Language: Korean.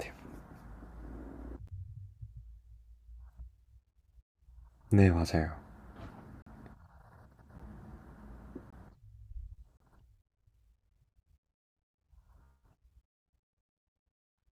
같아요. 네, 맞아요.